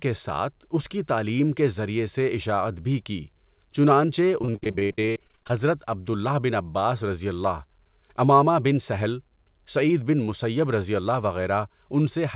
کے ساتھ اس کی تعلیم کے ذریعہ سے اشاعت بھی کی، چنانچہ ان کے بیٹے حضرت عبد اللہ بن عباسؓ، امامہ بن سہل، سعید بن مُسَیَّبؓ وغیرہ ان سے